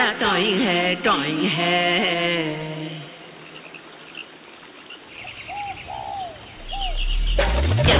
time है time है ये